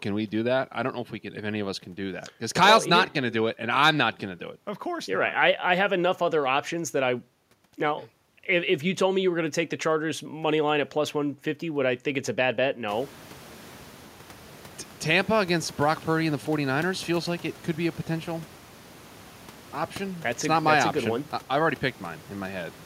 Can we do that? I don't know if we can. If any of us can do that, because Kyle's well, not going to do it, and I'm not going to do it. Of course, you're not. right. I I have enough other options that I now. If, if you told me you were going to take the Chargers money line at plus one fifty, would I think it's a bad bet? No. T- Tampa against Brock Purdy and the 49ers feels like it could be a potential option. That's a, not my that's option. A good one. I, have already picked mine in my head.